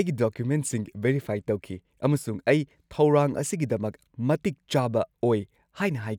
ꯑꯩꯒꯤ ꯗꯣꯀꯨꯃꯦꯟꯠꯁꯤꯡ ꯚꯦꯔꯤꯐꯥꯏ ꯇꯧꯈꯤ ꯑꯃꯁꯨꯡ ꯑꯩ ꯊꯧꯔꯥꯡ ꯑꯁꯤꯒꯤꯗꯃꯛ ꯃꯇꯤꯛ ꯆꯥꯕ ꯑꯣꯏ ꯍꯥꯏꯅ